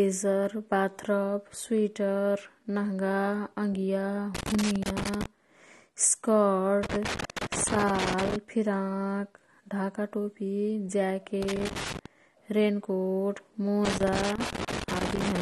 blazer, bathrobe, sweater, नहंगा, अंगीया, हुनियाँ, स्कर्ट, साल, फिरांक, ढाकाटोपी, ज्याकेट, रेनकोट, मोजा आदि